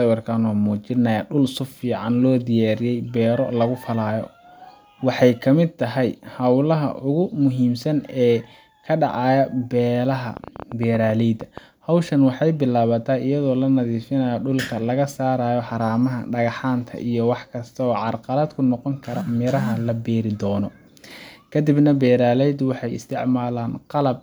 siwirkan oo mujinayah dul sifican lodiyariye bero lagu falayo, waxa ay kamid tahahy holaha ogu muhimsan ee kadacaya belaha beraleyda, howshan waxay bilabata ayadoo lanadifinayo dulka lagasarayo xaramaha dagacanta iyo wax kistawa oo carqalad kunoqoni kara miraha laberi dono kadib nah, beraleydu waxay istacmalan qalab